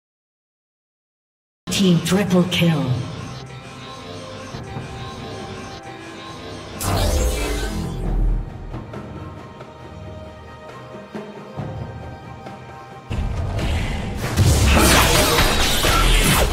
Triple kill.